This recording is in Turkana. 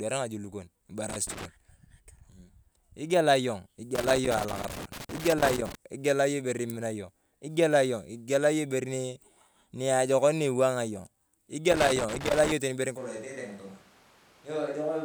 todwara ng’ajul kon, ibarasit kon. Igiela yong, igiela yong alakara koni, igiela yong igiela yong ibere ni imini yong, igiela yong, igiela yong, igiela yong ibere ni kolong itete ng'itung'a. Ejok